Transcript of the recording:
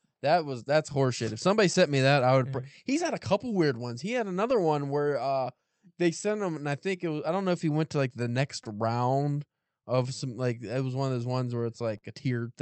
That was that's horseshit. If somebody sent me that, I would. Pr- He's had a couple weird ones. He had another one where uh they sent him, and I think it was. I don't know if he went to like the next round of some like it was one of those ones where it's like a tiered